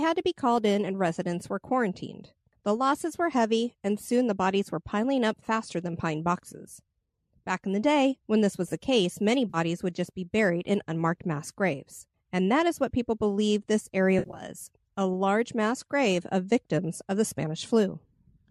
had to be called in and residents were quarantined. The losses were heavy, and soon the bodies were piling up faster than pine boxes. Back in the day, when this was the case, many bodies would just be buried in unmarked mass graves. And that is what people believe this area was a large mass grave of victims of the Spanish flu.